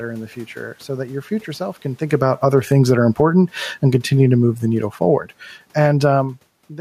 in the future so that your future self can think about other things that are important and continue to move the needle forward. And um, then